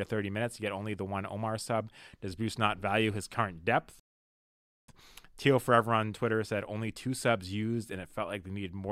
to 30 minutes. Yet only the one Omar sub. Does Bruce not value his current depth? Teal Forever on Twitter said only two subs used, and it felt like we needed more